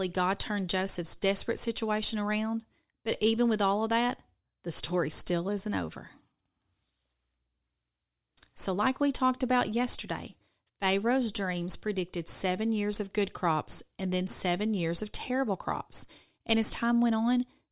God turned Joseph's desperate situation around, but even with all of that, the story still isn't over. So, like we talked about yesterday, Pharaoh's dreams predicted seven years of good crops and then seven years of terrible crops. And as time went on,